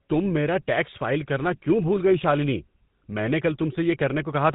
تم میرا tax file کرنا کیوں بھول گئی، شالنی؟ میں نے کل تم سے یہ کرنے کو کہا تھا۔